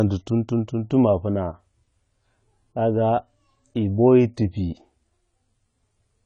tumtum tumtum a pna kaga yibo yi tipii,